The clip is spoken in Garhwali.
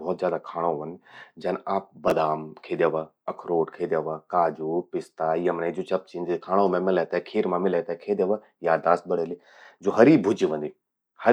भौत ज्यादा खाणौं ह्वंद। जन आप बदाम खे द्यवा, अखरोट खे द्यवा, काजू, पिस्ता, यमण्ये ज्वो सब छिन खाणों मां मिले ते, खीर मां मिले ते खे द्यावा, याददाश्त बढ़ेलि। ज्वो हरी भुज्जि ह्वोंदि, हरी